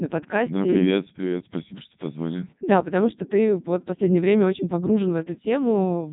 на подкасте. Да, привет, привет, спасибо, что позвали. Да, потому что ты вот последнее время очень погружен в эту тему,